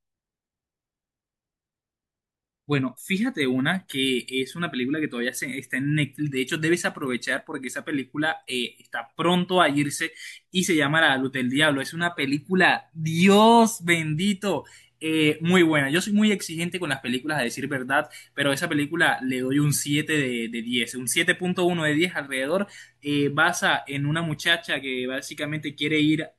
Bueno, fíjate una que es una película que todavía se- está en Netflix. De hecho, debes aprovechar porque esa película eh, está pronto a irse y se llama La Luz del Diablo. Es una película, Dios bendito, eh, muy buena. Yo soy muy exigente con las películas, a decir verdad, pero a esa película le doy un 7 de, de 10, un siete punto uno de 10 alrededor. Eh, basa en una muchacha que básicamente quiere ir